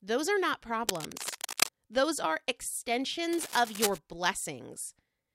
Those are not problems. Those are extensions of your blessings.